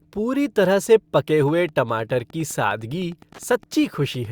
पूरी तरह से पके हुए टमाटर की सादगी सच्ची खुशी